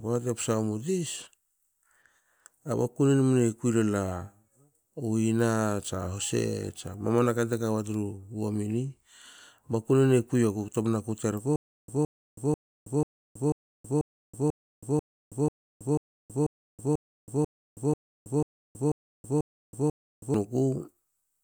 pota te psanmu tis. a bakunen mne kui lola u yna. tsa huse tsa mama naka te ka tru wamini bakune e kui yoku. ktomna ku terko nuku